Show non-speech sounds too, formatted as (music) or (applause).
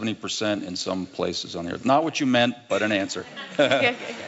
70% in some places on the earth. Not what you meant, but an answer. (laughs) (laughs) I